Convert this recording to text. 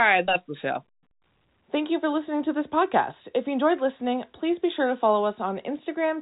right, that's the show. Thank you for listening to this podcast. If you enjoyed listening, please be sure to follow us on Instagram,